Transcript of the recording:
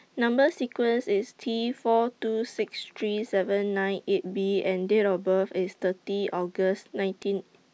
Number sequence IS T four two six three seven nine eight B and Date of birth IS thirty August nineteen